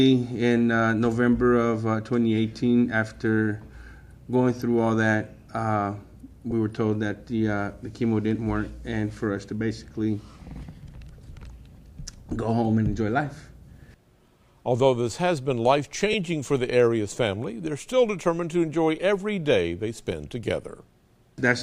in uh, November of uh, 2018, after going through all that, uh, we were told that the the chemo didn't work, and for us to basically go home and enjoy life. Although this has been life changing for the Arias family, they're still determined to enjoy every day they spend together. That's